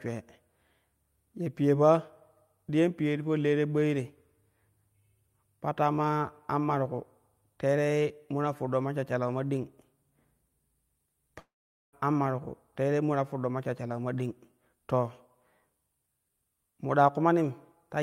shwee ya piye pa diyan piye ti po le te ɓooi te patta ma an marku teerei mo ta fuɗɗo ma shashashalau ma ding, an marku teerei ma ta fuɗɗo ma shashashalau ma ding. Fe mo ɗa kumanim ta